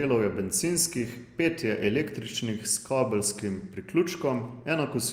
modelov je bencinskih, pet je električnih s kabelskim priključkom, ena